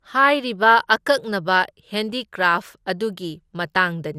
ꯍꯥꯏꯔꯤꯕ ꯑꯀꯛꯅꯕ ꯍꯦꯟꯗꯤꯀ꯭ꯔꯥꯐ ꯑꯗꯨꯒꯤ ꯃꯇꯥꯡꯗꯅꯤ꯫